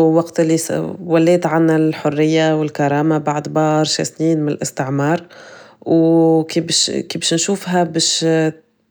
ووقت االي س- وليت عنا الحرية والكرامة بعد برشا سنين من الاستعمار وكيباش كيبش نشوفها بيش